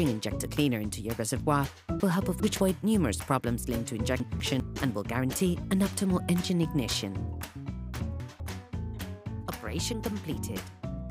injector cleaner into your reservoir, which will help avoid numerous problems linked to injection and will guarantee an optimal engine ignition. Operation completed.